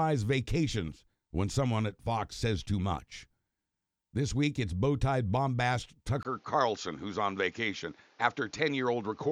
vacations when someone at Fox says too much. This week, it's bow-tied bombast Tucker Carlson who's on vacation after 10-year-old recordings